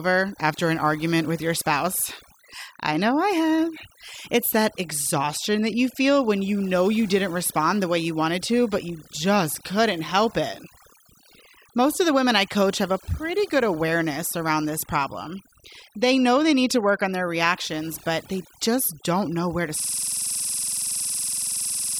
after an argument with your spouse? I know I have. It's that exhaustion that you feel when you know you didn't respond the way you wanted to, but you just couldn't help it. Most of the women I coach have a pretty good awareness around this problem. They know they need to work on their reactions, but they just don't know where to